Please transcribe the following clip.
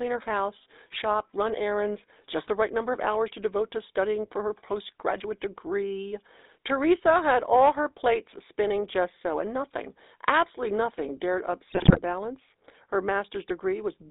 clean her house, shop, run errands, just the right number of hours to devote to studying for her postgraduate degree. Teresa had all her plates spinning just so, and nothing, absolutely nothing, dared upset her balance. Her master's degree was